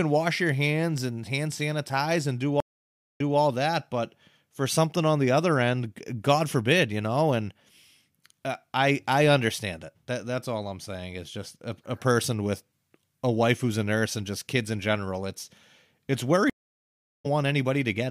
can wash your hands and hand sanitize and do all that, but for something on the other end, God forbid, you know. And uh, I I understand it. That that's all I'm saying. Is just a, a person with a wife who's a nurse and just kids in general. It's it's worrisome. want anybody to get